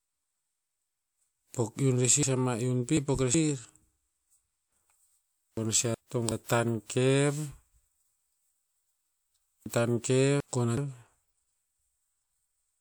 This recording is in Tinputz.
pok iun rer sih pok rer sih ama iun pir, to gon rer sih a tan kev, gon a tan kev,